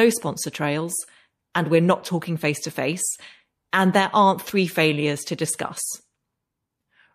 sponsor trails and we're not talking face to face, and there aren't three failures to discuss.